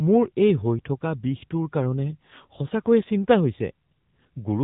মোৰ এই হৈ থকা বিষটোৰ কাৰণে সঁচাকৈয়ে চিন্তা হৈছে।